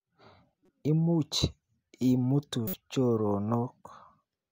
Imuch imutu choronok.